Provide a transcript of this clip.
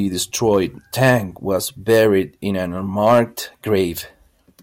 destroyed tank was buried in an unmarked grave.